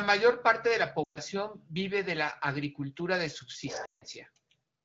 mayor parte de la población vive de la agricultura de subsistencia.